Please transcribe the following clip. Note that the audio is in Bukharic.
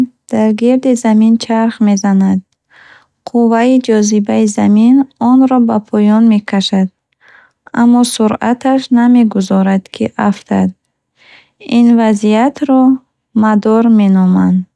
дар гирди Замин чарх мезанад. Қувваи ҷозибаи Замин онро ба поён мекашад, аммо суръаташ намегузорад, ки афтад. Ин вазъиятро мадор меноманд.